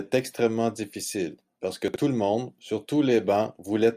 extrêmement difficile, parce que tout le monde, sur tous les bancs, voulait